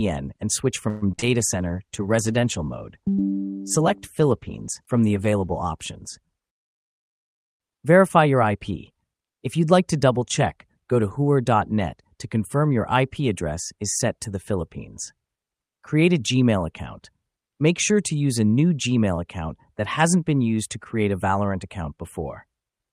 and switch from data center to residential mode. Select Philippines from the available options. Verify your IP. If you'd like to double check, go to whoer.net to confirm your IP address is set to the Philippines. Create a Gmail account. Make sure to use a new Gmail account that hasn't been used to create a Valorant account before.